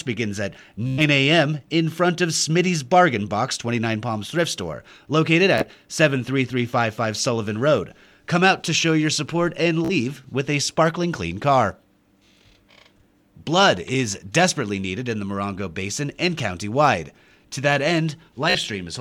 begins at 9 a.m. in front of Smitty's Bargain Box 29 Palms Thrift Store, located at 73355 Sullivan Road. Come out to show your support and leave with a sparkling clean car. Blood is desperately needed in the Morongo Basin and county wide. To that end, LifeStream is